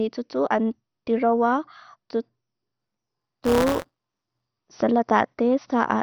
tu tu an tirawa, tu salatate, saate,